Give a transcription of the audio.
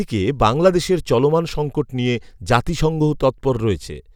দিকে বাংলাদেশের চলমান সঙ্কট নিয়ে জাতিসঙ্ঘও তৎপর রয়েছে